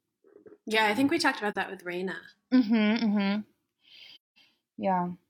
yeah i think we talked about that with raina mm-hmm, mm-hmm. yeah